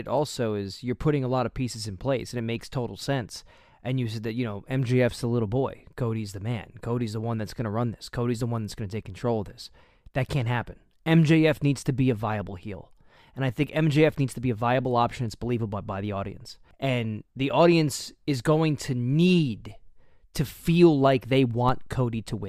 it also is you're putting a lot of pieces in place and it makes total sense. And you said that, you know, MJF's the little boy. Cody's the man. Cody's the one that's going to run this. Cody's the one that's going to take control of this. That can't happen. MJF needs to be a viable heel. And I think MJF needs to be a viable option. It's believable by the audience. And the audience is going to need to feel like they want Cody to win